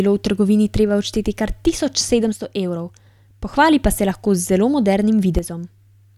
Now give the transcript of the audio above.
bilo v trgovini treba odšteti kar tisoč sedemsto evrov, pohvali pa se lahko z zelo modernim videzom.